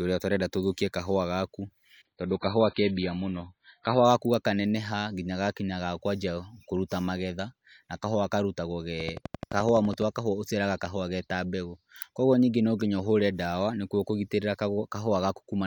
tũrĩa ũtarenda tũthũkie kahũa gaku tondũ kahũa ke mbia mũno, kahũa gaku gakaneneha nginya gagakinya handũ gakanjia kũruta magetha , na kahũa karutagwo ge mũtĩ wa kahũa ũciaraga kahũa ge ta mbegũ, kũgwo ningĩ no nginya ũhũre ndawa nĩgwo kũgitĩra kahũa gaku kumana